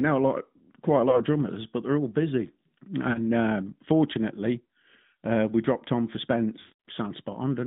know a lot, quite a lot of drummers, but they're all busy. And um, fortunately, uh, we dropped on for Spence. Sounds spot on, doesn't